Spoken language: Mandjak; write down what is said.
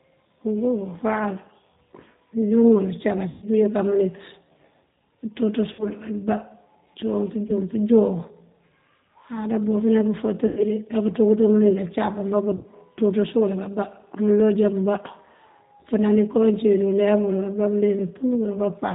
Uguk fáal pëënjúŋul uncak ací pëyënkan mëlik këënţútës uwul bá, cíwun pëënjúŋ pëënjon. Káaţa bofëna pëëfët ajá këënţú këënţú mëlik cápan mbá këënţútës uwul kabá. Mëëlooj mbá, këëmpënani kooncí dí ulef uwël kábá bëliyëng tú kúruka paf